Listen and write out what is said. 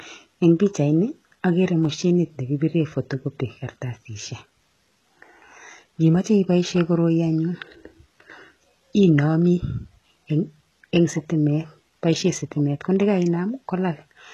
Eng' picahit ini, ageren mashinit ne kipiren photocopy kartasishiek. Ye imoche iboisien koroi anyun, inami eng' sitimet, boisien sitimet. Kondekainam, kolal,